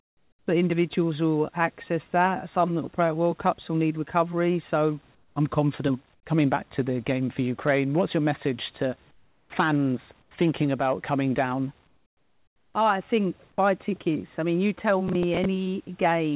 But individuals will access that. Some that will play at World Cups will need recovery. So I'm confident coming back to the game for Ukraine, what's your message to fans thinking about coming down? Oh, I think buy tickets. I mean, you tell me any game